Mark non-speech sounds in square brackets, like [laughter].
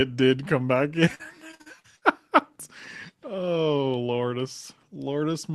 It did come back in. [laughs] oh Lordus, Lordus